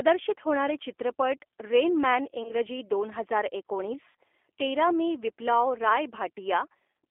प्रदर्शित होणारे चित्रपट रेन मॅन इंग्रजी दोन हजार एकोणीस तेरा मि विप्लॉव राय भाटिया